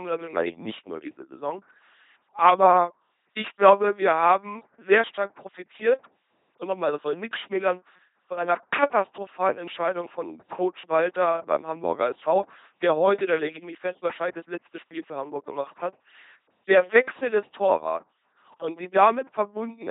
haben. Damit meine ich nicht nur diese Saison. Aber ich glaube, wir haben sehr stark profitiert. Und nochmal, das soll nichts schmälern, von einer katastrophalen Entscheidung von Coach Walter beim Hamburger SV, der heute, da lege ich mich fest, wahrscheinlich das letzte Spiel für Hamburg gemacht hat. Der Wechsel des Torwarts und die damit verbundene